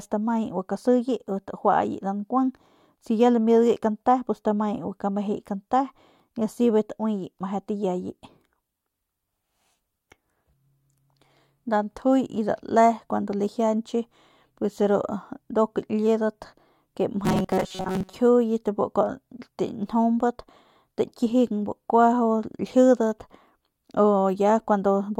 bijiy tajuaye nda nkuang meje stamaye y si ladgue kante ya stamayi guakamejeyi kante y si bijiy tauiye meje tabiaye nda njuy y nda le kuando lajianche pus ru liedat ke mje kara xiaudat ñjiuyet bu kuajau njumbat takijing bu kuajau laljidat o ya bu